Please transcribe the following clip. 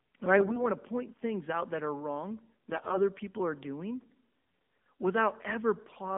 right? We want to point things out that are wrong that other people are doing without ever pausing